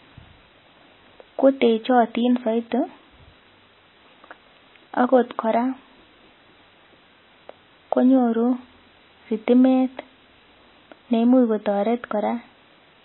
ko techotin soiti akot kora konyoru stimet neimuch kotoret kora